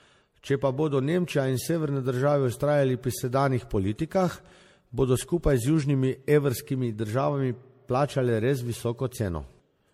Če pa bodo Nemčija in severne države vztrajale pri sedanjih politikah, bodo skupaj z južnimi evrskimi državami plačale res visoko ceno.